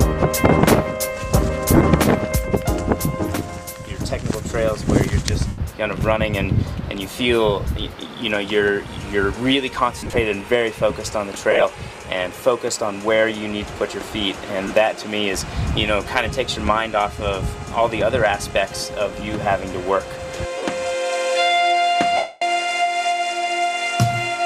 kind of running and, and you feel, you know, you're, you're really concentrated and very focused on the trail and focused on where you need to put your feet. And that to me is, you know, kind of takes your mind off of all the other aspects of you having to work.